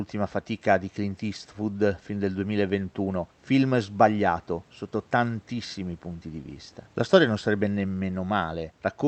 l'ultima fatica di Clint Eastwood, film del 2021, film sbagliato sotto tantissimi punti di vista. La storia non sarebbe nemmeno male.